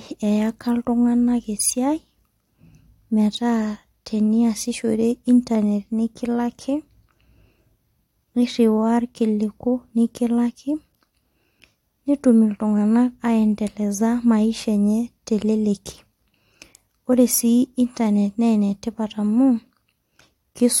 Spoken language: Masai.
eyaka iltung'ana esiai meeta ore piyasishore internet nikilaki niriwaa irkiliku nikilaki nitum iltung'ana ai endeleza maisha enye teleleki. Ore sii internet naa enetipat anu